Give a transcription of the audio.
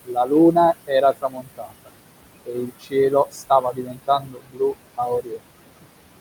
La Luna era tramontata e il cielo stava diventando blu a Oriente.